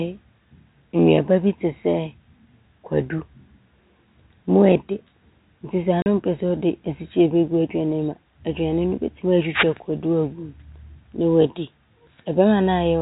nnuaba bi te sɛ kwadu. Mu ɔɔdɛ nti saa no wompɛ sɛ wode asikyire bɛgu w’aduane mu a, aduane no wobɛtim aatwitwa kwadu aagum ne woadi. Ɔbɛma no aayɛ